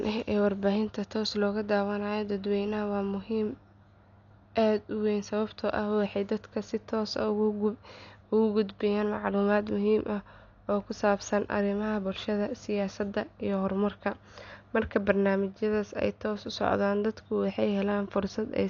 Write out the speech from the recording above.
ah ee warbaahinta toos looga daawanayo dadweynaha waa muhiim aad u weyn sababtoo ah waxay dadka si toos ah ugu gudbiyaan macluumaad muhiim ah oo ku saabsan arrimaha bulshada, siyaasadda iyo horumarka. Marka barnaamijyadaasi ay toos u socdaan, dadku waxay helaan fursad ay